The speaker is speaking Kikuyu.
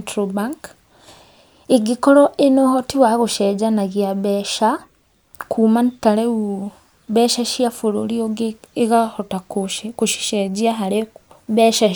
central bank, ĩngĩkorwo ina ũhoti wa gũcenjanagia mbeca kuma tarĩu mbeca cia bũrũri ũngĩ ikahota gũcicenjia harĩ mbeca